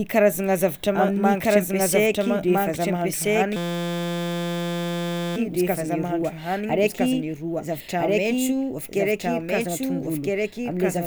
Ny karazana zavatra ma- mangitry ampiasaiky refa zah mahandro hagniny misy karazany roa araiky zavatra mentso avakeo raiky karazana tongolo, amle zavatra